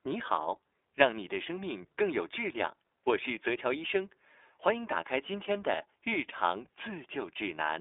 你好，让你的生命更有质量。我是泽桥医生，欢迎打开今天的日常自救指南。